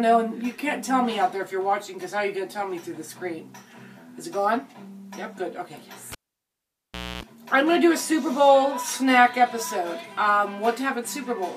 know, and you can't tell me out there if you're watching. Because how are you gonna tell me through the screen? Is it gone? Yep. Good. Okay. Yes. I'm gonna do a Super Bowl snack episode. Um, what to have at Super Bowl?